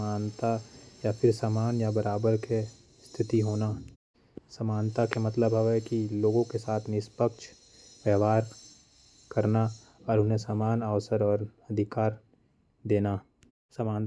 संग समान व्यवहार करे। जाय अउ ओमन ल समान मउका मिलय। समानता बर लोगन मन ल उही। परिणाम मिले म मदद करना जरूरी हे। समानता